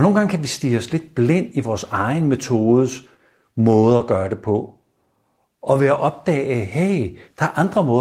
nogle gange kan vi stige os lidt blind i vores egen metodes måde at gøre det på. Og ved at opdage, hey, der er andre måder